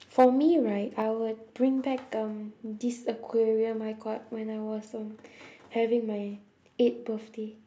for me right I would bring back um this aquarium I got when I was um having my eighth birthday